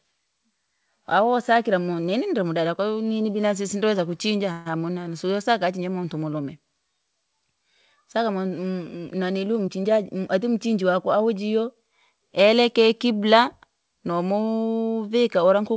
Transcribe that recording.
au wasakire mu- nini? Ndri mudala kwahiyo nini binafsi sindreweza kuchinja hamuna, nisiyosaka achinje muntu mulume. Saka mu- m- mnaniliu mjinjaji ati mchinji wako ahujiyo, elekea ikibla, nomuuvika ura nkuku